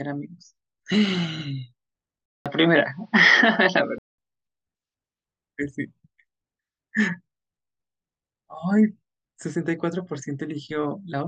ser amigos. La primera, la verdad que sí. Ay, 64% eligió la